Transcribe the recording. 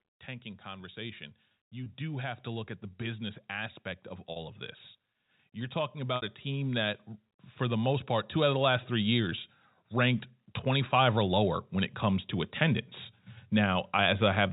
tanking conversation. You do have to look at the business aspect of all of this. You're talking about a team that, for the most part, two out of the last three years ranked 25 or lower when it comes to attendance. Now, as I have